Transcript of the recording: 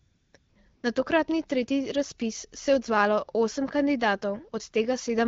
Na tokratni tretji razpis se je odzvalo osem kandidatov, od tega sedem